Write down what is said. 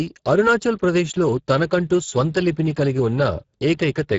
అరుణాచల్ ప్రదేశ్లో తనకంటూ స్వంత లిపిని కలిగి ఉన్న ఏకైక తెగ.